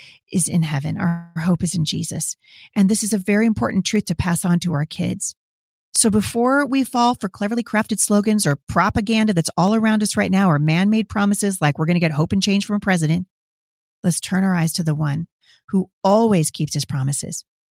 is in heaven. Our hope is in Jesus. And this is a very important truth to pass on to our kids. So before we fall for cleverly crafted slogans or propaganda that's all around us right now or man made promises like we're going to get hope and change from a president, let's turn our eyes to the one who always keeps his promises,